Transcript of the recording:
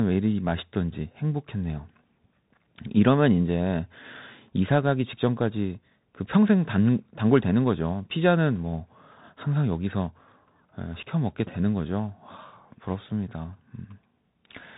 왜 이리 맛있던지 행복했네요. 이러면 이제 이사 가기 직전까지 그 평생 단, 단골되는 거죠. 피자는 뭐 항상 여기서 시켜 먹게 되는 거죠. 와, 부럽습니다. 음.